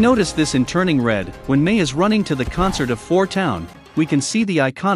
notice this in Turning Red? When Mei is running to the concert of Four Town, we can see the iconic